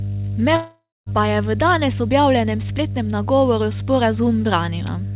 pa je v danes objavljenem spletnem nagovoru sporazum branila.